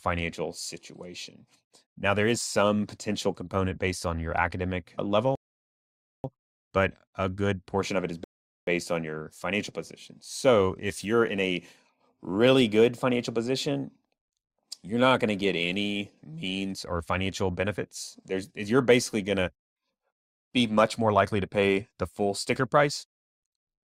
financial situation. Now there is some potential component based on your academic level, but a good portion of it is based on your financial position. So if you're in a really good financial position, you're not going to get any means or financial benefits. There's you're basically going to be much more likely to pay the full sticker price.